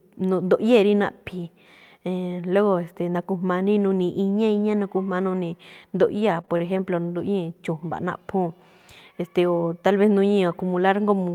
nuꞌ-nduꞌyée̱ rí naꞌphi̱i̱. E̱e̱n, luego, ste̱e̱, nakujma rí nuni̱i̱ iñá, iñá, nukujma nuni̱i̱. Nduꞌyáa, por ejemplo, nduꞌñíi̱ chu̱mba̱ꞌ naꞌphúu̱n. E̱ste̱e̱, o tal vez nuñíi̱ ac ular jngó mu̱-